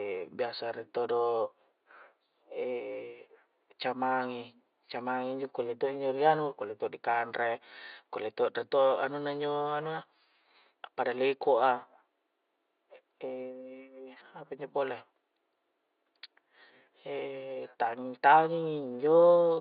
biasa rie' to do e' camangi' camangi' injo' kulle to' injo' dianu' kulle' to dikanre' kulle to' re' to' anunna injo' anu'a a'para leko'a e' apa injo' pole e' tanging-tanging'i injo'